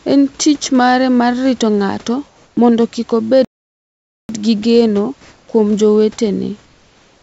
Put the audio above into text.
En tich mare mar rito ng’ato mondo kik obed gi geno kuom jowetene.